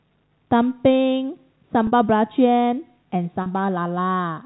tumpeng Sambal Belacan and Sambal Lala